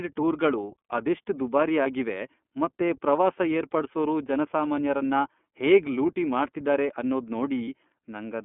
ಟೂರ್ಗಳು ಅದೆಷ್ಟ್ ದುಬಾರಿ ಆಗಿವೆ ಮತ್ತೆ ಪ್ರವಾಸ ಏರ್ಪಡ್ಸೋರು ಜನಸಾಮಾನ್ಯರನ್ನ ಹೇಗ್ ಲೂಟಿ ಮಾಡ್ತಿದಾರೆ ಅನ್ನೋದ್ ನೋಡಿ ನಂಗದ್ರ್